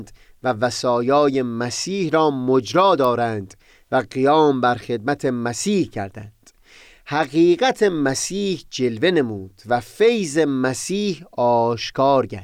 و وسایای مسیح را مجرا دارند و قیام بر خدمت مسیح کردند حقیقت مسیح جلوه نمود و فیض مسیح آشکار